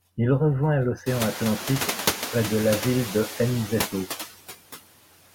Il rejoint l'océan Atlantique près de la ville de N'Zeto.